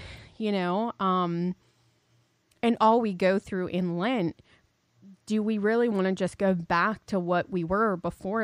you know, um and all we go through in Lent, do we really want to just go back to what we were before